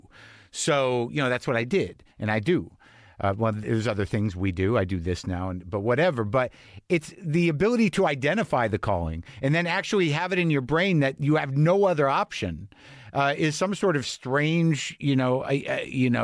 So you know that's what I did, and I do. Uh, well, there's other things we do. I do this now, and but whatever. But it's the ability to identify the calling and then actually have it in your brain that you have no other option uh, is some sort of strange, you know, uh, you